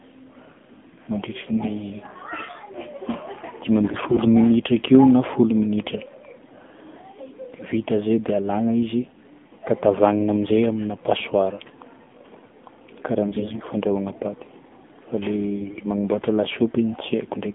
mandritry ny dimy ambin'ny folo minitra akeo na folo minitra. Dia vita zay dia alagna izy. Tantavagnina amin'izay amina passoir. Karan'izay zay fandrahoagna paty fa le magnaboatra lasopy igny tsy haiko ndraiky